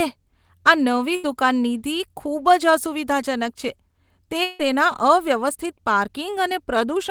આ નવી દુકાન નીતિ ખૂબ જ અસુવિધાજનક છે. તે તેના અવ્યવસ્થિત પાર્કિંગ અને પ્રદૂષણ